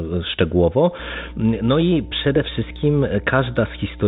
szczegółowo. No i przede wszystkim każda z historii,